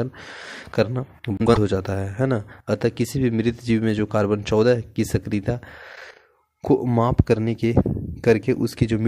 कर करना बंद हो जाता है है ना अतः किसी भी मृत जीव में जो कार्बन चौदह की सक्रियता को माप करने के करके उसकी जो